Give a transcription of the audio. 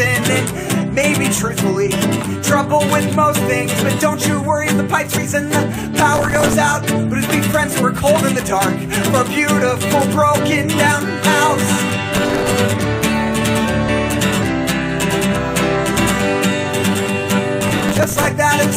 And maybe truthfully, trouble with most things. But don't you worry if the pipes freeze and the power goes out. But will big friends who are cold in the dark for a beautiful, broken down house. just like that in the